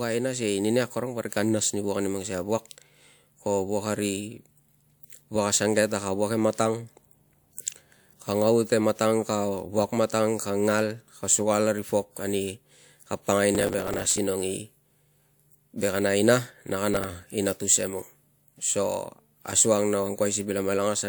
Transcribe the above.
aina sie ninia akorong parik ka nas ni vuak a mang sikei a vuak ko vuak ari vuak asuang ke ta ka vuak e matang ka ngaut e matang ka vuak matang ka ngal ka sukal ari pok ani ka pakangai nia vei ani kana sinong ve kana aina na kana inatus emung so asuang no angkuai si vil amalanagas